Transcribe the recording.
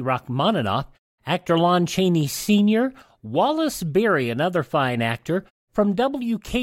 Rachmaninoff, actor Lon Chaney Sr., Wallace Beery, another fine actor, from WKRP,